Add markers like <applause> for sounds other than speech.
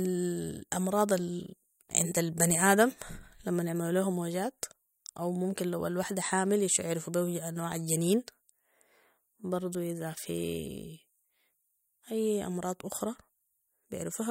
الأمراض <hesitation> العند البني آدم لمن يعملوا ليهو موجات أو ممكن لو الوحدة حامل- يعرفو بيو نوع الجنين برضو إذا في أي أمراض أخرى بيعرفوها